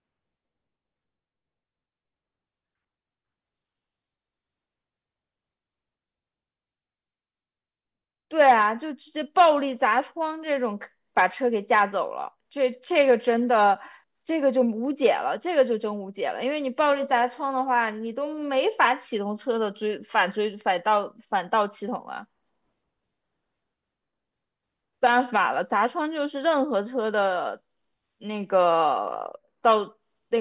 对啊，就直接暴力砸窗这种，把车给架走了。这这个真的，这个就无解了，这个就真无解了。因为你暴力砸窗的话，你都没法启动车的追反追反倒反倒系统了，办法了。砸窗就是任何车的那个倒那